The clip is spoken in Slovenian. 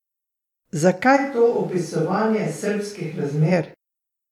Zakaj to opisovanje srbskih razmer?